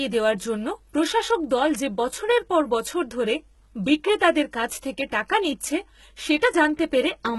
দেওয়ার জন্য প্রশাসক দল যে বছরের পর বছর ধরে বিক্রেতাদের কাছ থেকে টাকা নিচ্ছে, সেটা জানতে পেরে